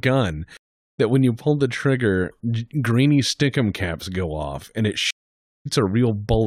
gun that when you pull the trigger, greeny stickum caps go off and it shoots a real bullet